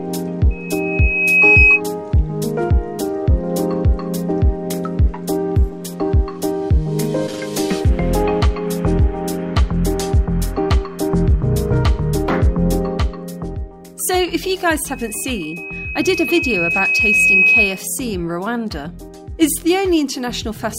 So, if you guys haven't seen, I did a video about tasting KFC in Rwanda. It's the only international fast